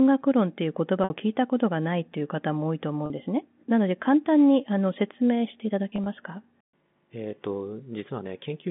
学論っていう言葉を聞いたことがないという方も多いと思んですね。なので、簡単に、あの、説明していただけますかえっ、と、実はね、研究